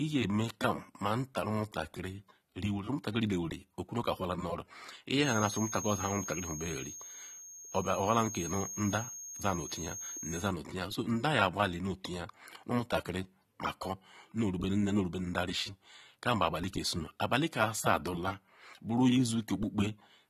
iyeme kam manta omutakiri riwuri onmatakiri rile wuri oku nu oka whortuero iyahala so omutakiri owhole ke nu ndah dane tuya nne danetuya. Nda ya abali nu otuya onuta kirikor nu vubenu nda nu ru benu nne isi kam bu abalike iseno. Abalike ke asa dula buru buru uyi uzo ke okpokpe